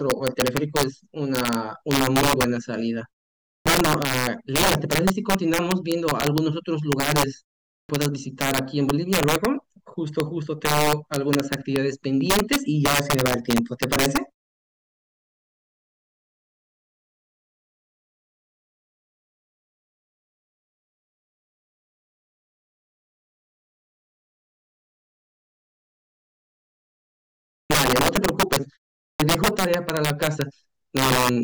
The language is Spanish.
o el teleférico, es una, una muy buena salida. Bueno, ah, Leila, ¿te parece si continuamos viendo algunos otros lugares que puedas visitar aquí en Bolivia luego? Justo, justo tengo algunas actividades pendientes y ya se me va el tiempo, ¿te parece? Dale, no te preocupes. Te dejo tarea para la casa. Em,